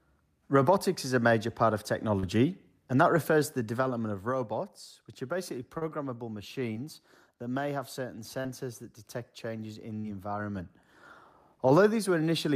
Robotics is a major part of technology, and that refers to the development of robots, which are basically programmable machines that may have certain sensors that detect changes in the environment. Although these were initially